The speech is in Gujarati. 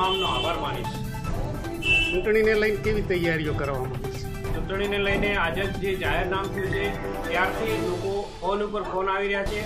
તમામનો આભાર માનીશ ચૂંટણીને લઈને કેવી તૈયારીઓ કરવામાં ચૂંટણીને લઈને આજે જે થયું છે ત્યારથી ફોન ઉપર ફોન આવી રહ્યા છે